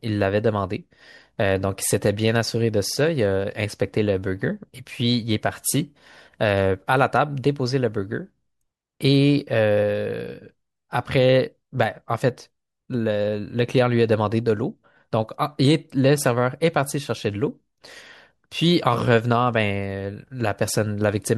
il l'avait demandé. Euh, donc, il s'était bien assuré de ça. Il a inspecté le burger et puis il est parti euh, à la table déposer le burger. Et euh, après, ben, en fait, le, le client lui a demandé de l'eau. Donc, en- il est- le serveur est parti chercher de l'eau. Puis, en revenant, ben, la personne, la victime